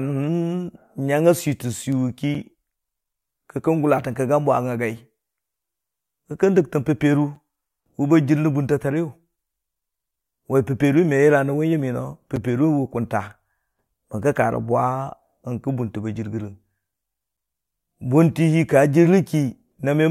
han nyang a swita swiwe ki ka kan gula tan ka gan bwang a gai, ka kan dagtang papero wu ba jir nan bunta tariyu, wai papero me yara wun yammi no papero wu kunta barki ka ra bwanyang ka bwanta ba jir garang, bwanti ka jiri ki na me